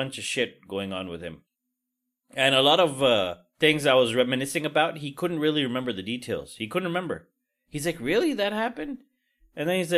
bunch of shit going on with him. And a lot of uh, things I was reminiscing about, he couldn't really remember the details. He couldn't remember. He's like, really? That happened? And then he's